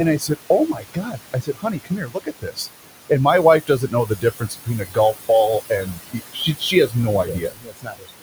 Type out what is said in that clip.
and I said, "Oh my God!" I said, "Honey, come here, look at this." And my wife doesn't know the difference between a golf ball and she she has no sure, idea. That's not her sport.